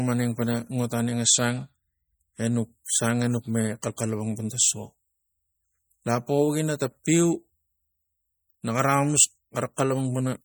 aneng pana ngot aneng ga sang enuk sang enuk xalapang pana tang so la pavak ini tang piu naxara axamus xara xalapang pana